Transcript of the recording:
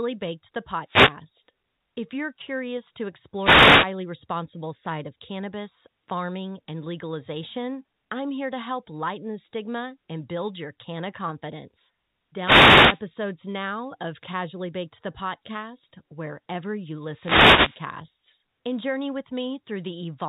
Baked the podcast. If you're curious to explore the highly responsible side of cannabis, farming, and legalization, I'm here to help lighten the stigma and build your canna confidence. Download episodes now of Casually Baked the podcast wherever you listen to podcasts. And journey with me through the